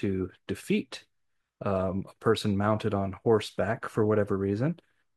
to defeat um, a person mounted on horseback for whatever reason,